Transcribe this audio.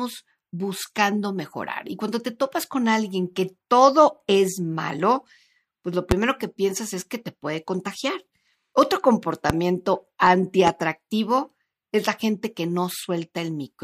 buscando mejorar. Y cuando te topas con alguien que todo es malo, pues lo primero que piensas es que te puede contagiar. Otro comportamiento antiatractivo es la gente que no suelta el